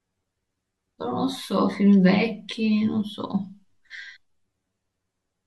non lo so, film vecchi, non so.